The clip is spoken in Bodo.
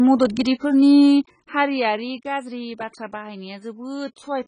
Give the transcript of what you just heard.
मददगिरिफोरनि हारिआरि गाज्रि बाथ्रा बाहायनाया जोबोद